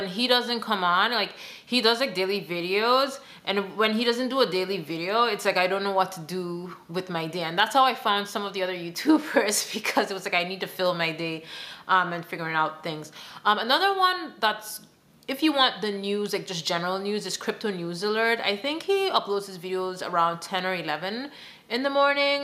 he doesn't come on like he does like daily videos and when he doesn't do a daily video it's like i don't know what to do with my day and that's how i found some of the other youtubers because it was like i need to fill my day um, and figuring out things um, another one that's if you want the news like just general news is crypto news alert i think he uploads his videos around 10 or 11 in the morning